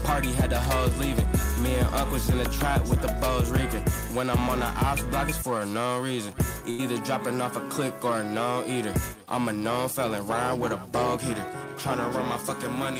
party, had the hoes leaving. Me and uncle's in the trap with the bows reeking. When I'm on the ops block, it's for a known reason. Either dropping off a click or a known eater. I'm a known felon, rhyme with a bug heater. Tryna run my fucking money